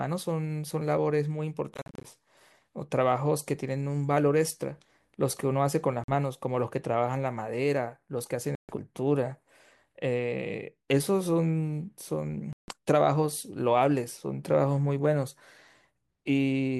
mano son, son labores muy importantes o trabajos que tienen un valor extra, los que uno hace con las manos, como los que trabajan la madera, los que hacen escultura. eh, esos son, son trabajos loables, son trabajos muy buenos. Y